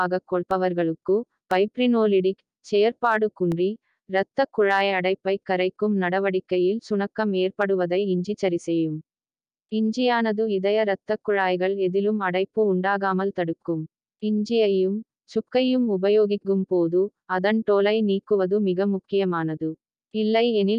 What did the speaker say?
கொள்பவர்களுக்கு பைப்ரினோலிடிக் செயற்பாடு குன்றி இரத்த குழாய் அடைப்பை கரைக்கும் நடவடிக்கையில் சுணக்கம் ஏற்படுவதை இஞ்சி சரி செய்யும் இஞ்சியானது இதய இரத்த குழாய்கள் எதிலும் அடைப்பு உண்டாகாமல் தடுக்கும் இஞ்சியையும் சுக்கையும் உபயோகிக்கும் போது அதன் டோலை நீக்குவது மிக முக்கியமானது இல்லை எனில்